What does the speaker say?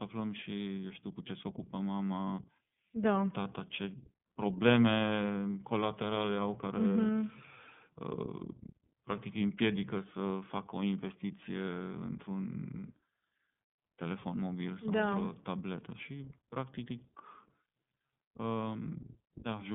aflăm și, eu știu, cu ce se ocupă mama, da. tata, ce probleme colaterale au care mm-hmm. uh, practic îi împiedică să facă o investiție într-un telefon mobil sau da. într-o tabletă și practic uh, da,